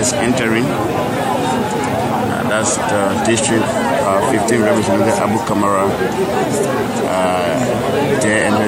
just entering. Uh, that's the district uh, 15 representative Abu Kamara